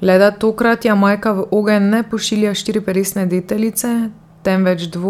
Le da tokrat Jamajka v ogenj ne pošilja štiriperesne deteljice, temveč